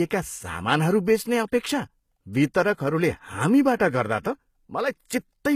सामानहरू बेच्ने अपेक्षा वितरकहरूले हामीबाट गर्दा त मलाई चित्तै